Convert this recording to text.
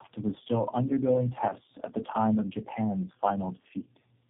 was still undergoing tests at the time of Japan's final defeat.